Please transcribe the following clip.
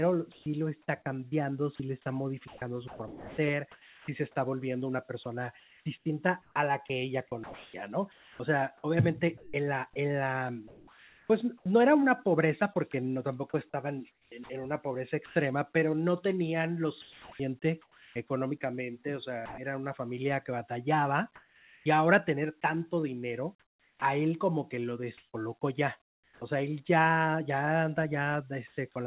sí lo está cambiando, sí le está modificando su forma de ser, sí se está volviendo una persona distinta a la que ella conocía, ¿no? O sea, obviamente en la, en la, pues no era una pobreza porque no tampoco estaban en, en, una pobreza extrema, pero no tenían lo suficiente económicamente, o sea, era una familia que batallaba y ahora tener tanto dinero a él como que lo descolocó ya. O sea, él ya, ya anda ya este, con